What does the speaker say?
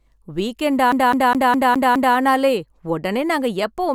week end ஆனாலே உடனே நாங்க எப்பவுமே